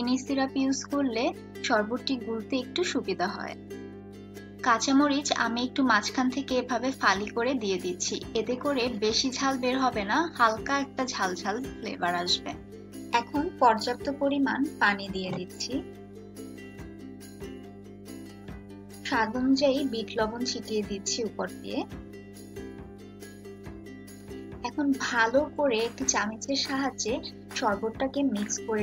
চিনি syrup use করলে শরবতটি গুলতে একটু সুবিধা হয় কাঁচামরিচ আমি একটু মাঝখান থেকে এভাবে ফালি করে দিয়ে দিচ্ছি এতে করে বেশি ঝাল বের হবে না হালকা একটা ঝাল ঝাল ফ্লেভার আসবে এখন পর্যাপ্ত পরিমাণ পানি দিয়ে দিচ্ছি স্বাদ অনুযায়ী বিট লবণ ছিটিয়ে দিচ্ছি উপর দিয়ে এখন ভালো করে একটি চামচের সাহায্যে শরবতটাকে মিক্স করে